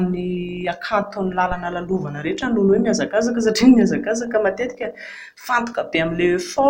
ny hakanton'ny lalana lalovana rehetra noho ny hoe mihazakazaka, satria ny mihazakazaka matetika mifantoka be amin'ilay effort